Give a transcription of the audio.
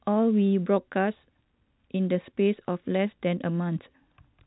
all we broadcast in the space of less than a month